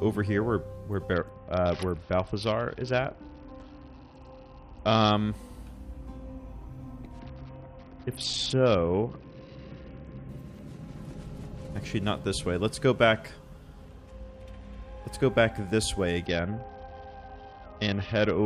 over here where where, uh, where Balthazar is at? Um, if so... Actually, not this way. Let's go back... Let's go back this way again. And head